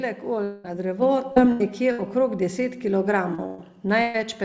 oljk na drevo tam nekje okrog deset kilogramov, največ